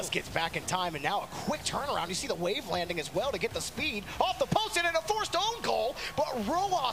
gets back in time, and now a quick turnaround. You see the wave landing as well to get the speed off the post and in a forced own goal. But Rojas